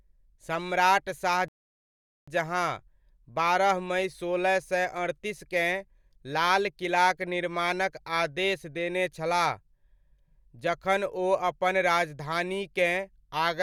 सम्राट शाहजहाँ, बारह मइ सोलह सए अड़तीसकेँ, लाल किलाक निर्माणक आदेश देने छलाह, जखन ओ अपन राजधानीकेँ